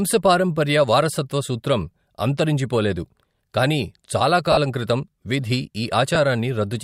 వంశపారంపర్య వారసత్వ సూత్రం అంతరించిపోలేదు, కానీ చాలా కాలం క్రితం విధి ఈ ఆచారాన్ని రద్దు